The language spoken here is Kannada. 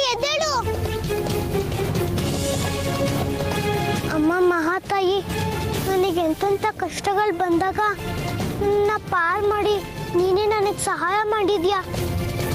ಎಷ್ಟಂತ ಕಷ್ಟಗಳು ಬಂದಾಗ ನನ್ನ ಪಾರ್ ಮಾಡಿ ನೀನೇ ನನಗೆ ಸಹಾಯ ಮಾಡಿದ್ಯಾ